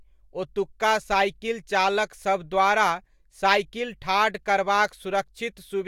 ओतुका साइकिलचालकसभ द्वारा साइकिल ठाढ़ करबाक सुरक्षित